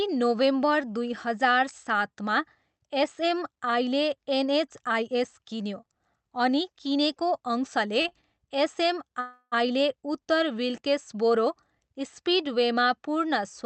November दुई हजार सातमा एसएमआईले एनएचआइएस किन्यो अनि किनेको अंशले एसएमआईले उत्तर विल्केस्बोरो स्पिडवेमा पूर्ण